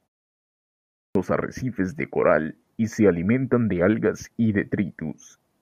los arrecifes de coral y se alimentan de algas y detritus.